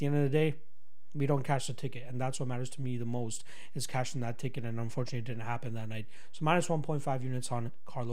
the end of the day, we don't cash the ticket. And that's what matters to me the most is cashing that ticket. And unfortunately, it didn't happen that night. So minus 1.5 units on Carlos,